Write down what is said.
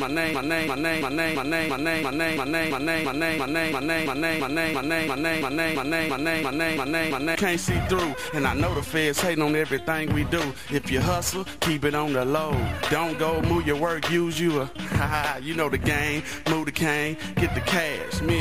my can't see through And I know the feds hating on everything we do If you hustle, keep it on the low Don't go move your work, use you a you know the game Move the cane, get the cash Me